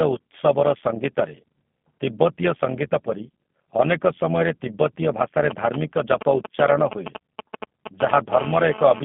ଉତ୍ସବର ସଙ୍ଗୀତରେ, ତିବ୍ବତୀୟ ସଂଗୀତ ପରି, ଅନେକ ସମୟରେ ତିବ୍ବତୀୟ ଭାଷାରେ ଧାର୍ମିକ ଜପ ଉଚ୍ଚାରଣ ହୁଏ, ଯାହା ଧର୍ମର ଏକ